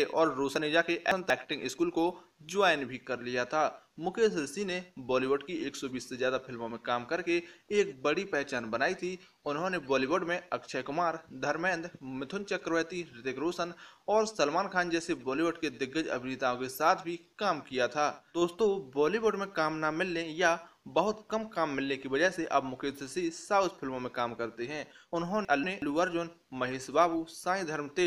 और रोशन तनेजा के acting school को ज्वाइन भी कर लिया था मुकेश ऋषि ने बॉलीवुड की 120 से ज़्यादा फिल्मों में काम करके एक बड़ी पहचान बनाई थी उन्होंने बॉलीवुड में अक्षय कुमार धर्मेंद्र मिथुन चक्रवर्ती ऋतिक रोशन और सलमान खान जैसे बॉलीवुड के दिग्गज अभिनेताओं के साथ भी काम किया था दोस्तों बॉलीवुड में काम न मिलने या बहुत कम काम मिलने की वजह से अब मुकेश शशि साउथ फिल्मों में काम करते हैं उन्होंने अल्लू अर्जुन महेश बाबू साई धर्म